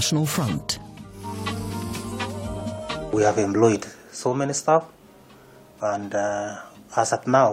front. We have employed so many staff, and uh, as at now,